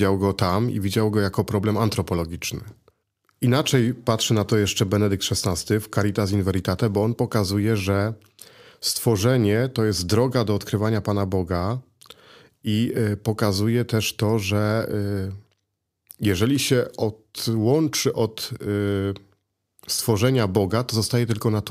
widział go tam, i widział go jako problem antropologiczny. Inaczej patrzy na to jeszcze Benedykt XVI w Caritas in Veritate, bo on pokazuje, że stworzenie to jest droga do odkrywania Pana Boga i y, pokazuje też to, że y, jeżeli się odłączy od y, stworzenia Boga, to zostaje tylko